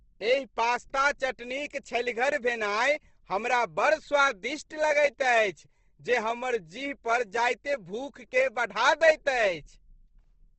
एहि पास्ता चटनीक छल्हिगर भेनाइ हमरा बड़ स्वादिष्ट लगैत अछि जे हमर जीह पर जाइते भूखकेँ बढ़ा दैत अछि।